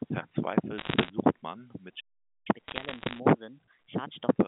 Verzweifelt versucht man, mit speziellen Moosen Schadstoffe